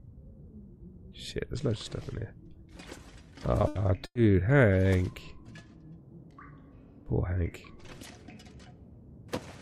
Shit, there's loads of stuff in here. Ah, oh, dude, Hank. Poor Hank.